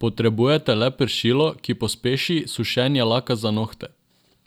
Potrebujete le pršilo, ki pospeši sušenje laka za nohte.